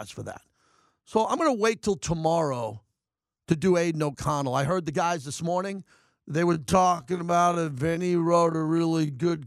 for that. So I'm going to wait till tomorrow to do Aidan O'Connell. I heard the guys this morning, they were talking about it. Vinny wrote a really good